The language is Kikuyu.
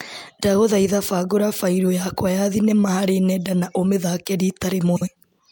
Ndagũthaitha bangũra bairũ yakwa ya thinema harĩ nenda na ũmĩthake rita rĩmwe.